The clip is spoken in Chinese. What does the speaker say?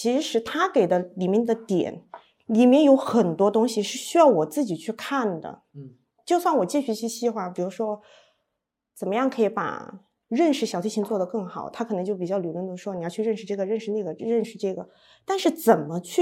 其实他给的里面的点，里面有很多东西是需要我自己去看的。嗯，就算我继续去细化，比如说怎么样可以把认识小提琴做得更好，他可能就比较理论的说你要去认识这个、认识那个、认识这个，但是怎么去